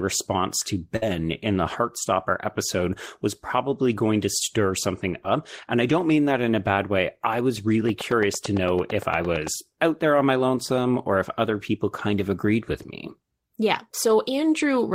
response to Ben in the Heartstopper episode was probably going to stir something up. And I don't mean that in a bad way. I was really curious to know if I was out there on my lonesome or if other people kind of agreed with me. Yeah. So Andrew